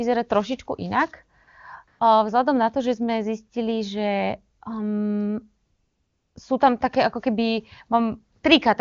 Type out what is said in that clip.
vyzerať trošičku inak vzhľadom na to, že sme zistili, že um, sú tam také ako keby, mám tri